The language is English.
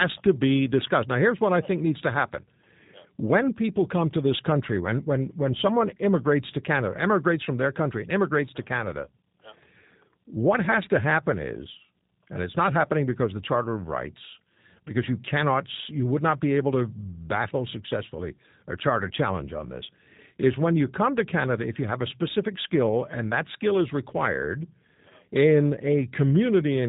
to be discussed. Now, here's what I think needs to happen when people come to this country, when, when, when someone immigrates to Canada, emigrates from their country and immigrates to Canada, what has to happen is, and it's not happening because the Charter of Rights, because you cannot, you would not be able to battle successfully a charter challenge on this, is when you come to Canada, if you have a specific skill and that skill is required in a community in